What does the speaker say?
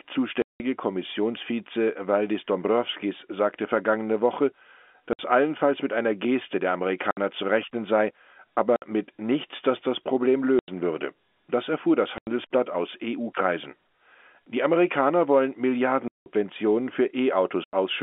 zuständige Kommissionsvize Valdis Dombrovskis sagte vergangene Woche, dass allenfalls mit einer Geste der Amerikaner zu rechnen sei, aber mit nichts, das das Problem lösen würde. Das erfuhr das Handelsblatt aus EU-Kreisen. Die Amerikaner wollen Milliardensubventionen für E-Autos ausschütten,